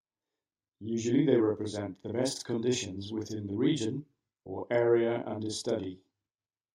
Usually they represent the best conditions within the region or area under study.